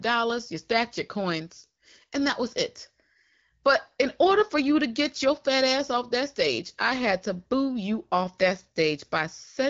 dollars, you stacked your coins, and that was it. But in order for you to get your fat ass off that stage, I had to boo you off that stage by sending